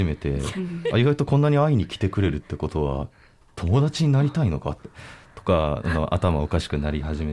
めてあ意外とこんなに会いに来てくれるってことは友達になりたいのかとか頭おかしくなり始め